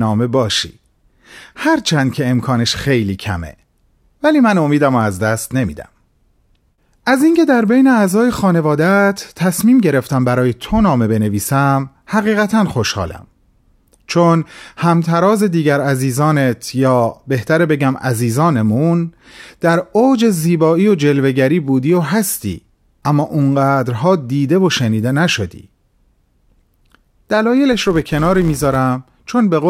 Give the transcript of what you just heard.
نامه باشی هرچند که امکانش خیلی کمه ولی من امیدم و از دست نمیدم از اینکه در بین اعضای خانوادت تصمیم گرفتم برای تو نامه بنویسم حقیقتا خوشحالم چون همتراز دیگر عزیزانت یا بهتر بگم عزیزانمون در اوج زیبایی و جلوگری بودی و هستی اما اونقدرها دیده و شنیده نشدی دلایلش رو به کنار میذارم چون به